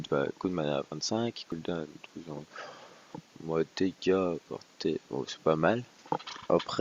de, coup de mana à 25, cooldown 12 moi, dégâts portés, bon, c'est pas mal. Après,